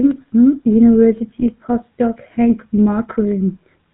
Princeton University postdoc Henk Marquering.